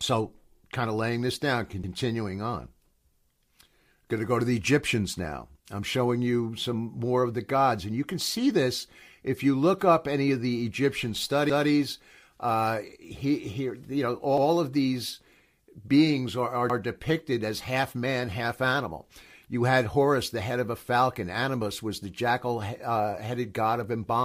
So, kind of laying this down, continuing on. Going to go to the Egyptians now. I'm showing you some more of the gods, and you can see this if you look up any of the Egyptian studies. Uh, here, he, you know, all of these beings are, are depicted as half man, half animal. You had Horus, the head of a falcon. Anubis was the jackal uh, headed god of embalming.